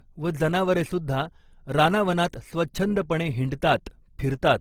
व जनावरे सुद्धा रानावनात स्वच्छंदपणे हिंडतात, फिरतात